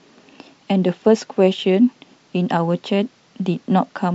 and the first question in our chat did not come